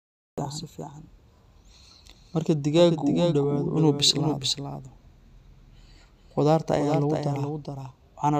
jarjaro fiican. Marka digaaggu uu dhowaado in uu bislaado, khudaarta ayaa lagu daraa, waxaana